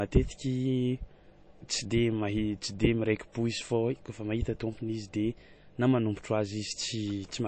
matetikyy mahi- tsy de miraiki-po izy fao koa afa mahita tômpiny izy de na manambotro azy izy tsyy- tsy